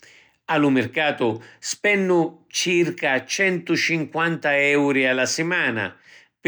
A lu mircatu spennu circa centucinquanta euri a la simana. Pi